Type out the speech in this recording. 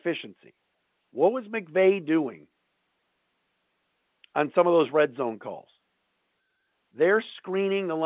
efficiency. What was McVay doing on some of those red zone calls. They're screening the